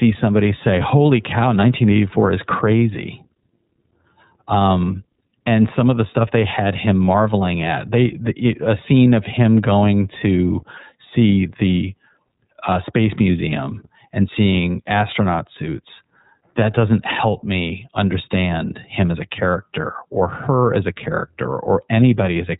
somebody say, "Holy cow, 1984 is crazy." Um, and some of the stuff they had him marveling at, they the, a scene of him going to see the uh, space museum and seeing astronaut suits that doesn't help me understand him as a character or her as a character or anybody as a